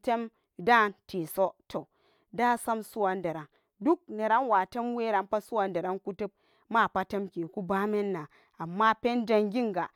timtemda teso toh dasam buwan deran duk neran temweran pat suwan deran kutub mapat temke ku bamen na, amma oen janginga